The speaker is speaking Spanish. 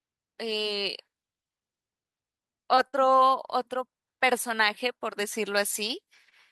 eh, otro, otro personaje, por decirlo así,